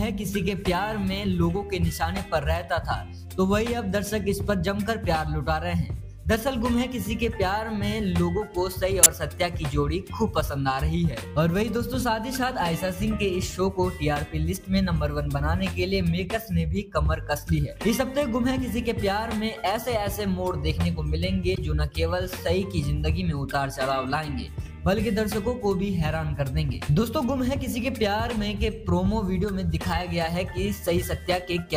है किसी के प्यार में लोगों के निशाने पर रहता था तो वही अब दर्शक इस पर जमकर प्यार लुटा रहे हैं दरअसल गुम है किसी के प्यार में लोगों को सही और सत्या की जोड़ी खूब पसंद आ रही है और वही दोस्तों साथ ही साथ आयशा सिंह के इस शो को टीआरपी लिस्ट में नंबर वन बनाने के लिए मेकर्स ने भी कमर कस ली है इस हफ्ते गुम है किसी के प्यार में ऐसे ऐसे मोड़ देखने को मिलेंगे जो न केवल सही की जिंदगी में उतार चढ़ाव लाएंगे बल्कि दर्शकों को भी हैरान कर देंगे दोस्तों गुम है किसी के प्यार में के प्रोमो वीडियो में दिखाया गया है कि सही सत्या के